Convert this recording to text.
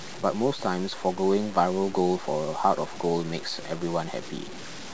but most times foregoing viral gold for a heart of gold makes everyone happy